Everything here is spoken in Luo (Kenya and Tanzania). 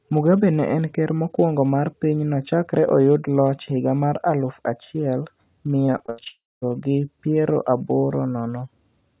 Mugabe ne en ker mokwongo mar pinyno chakre oyud loch higa mar aluf achiel mia ochiko gi pier aboro nono.